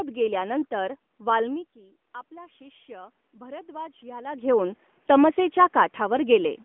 गेल्यानंतर वाल्मिकी आपला शिष्य भरद्वाज ह्याला घेऊन तमसेच्या काठावर गेले.